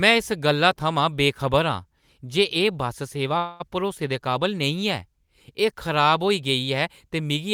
में इस गल्ला थमां बेखबर आं जे एह्‌ बस सेवा भरोसे दे काबल नेईं ऐ। एह्‌ खराब होई गेई ते मिगी